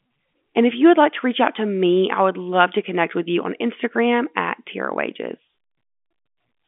And if you would like to reach out to me, I would love to connect with you on Instagram at Tara Wages.